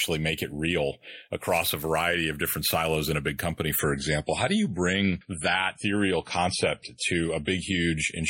actually make it real across a variety of different silos in a big company, for example. How do you bring that theoretical concept to a big, huge